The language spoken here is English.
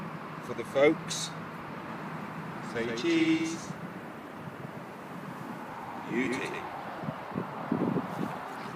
for the folks. Say cheese. Beauty.